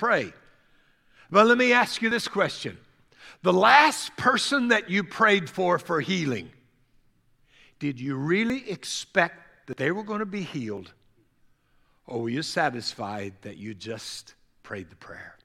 pray. But let me ask you this question The last person that you prayed for for healing, did you really expect that they were going to be healed? Or were you satisfied that you just prayed the prayer?